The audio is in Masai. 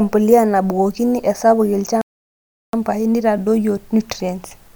empuliya nabukokini esapuk ilchampai, neitadoyio nutriense.